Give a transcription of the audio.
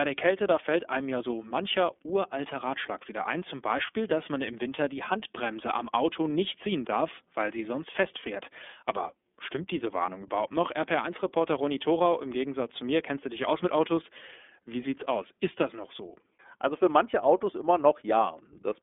der Kälte, da fällt einem ja so mancher uralter Ratschlag wieder ein. Zum Beispiel, dass man im Winter die Handbremse am Auto nicht ziehen darf, weil sie sonst festfährt. Aber stimmt diese Warnung überhaupt noch? RPR1-Reporter Ronny Thorau, im Gegensatz zu mir, kennst du dich aus mit Autos? Wie sieht's aus? Ist das noch so? Also für manche Autos immer noch ja. Das